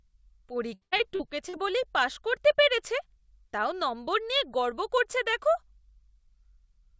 পরীক্ষায় টুকেছে বলেই পাশ করতে পেরেছে, তাও নম্বর নিয়ে গর্ব করছে দেখো?